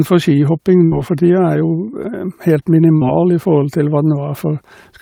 for skihopping nå for tida er jo helt minimal i forhold til hva den var for